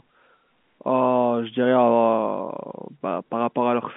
euh, je dirais euh, bah, par rapport à leur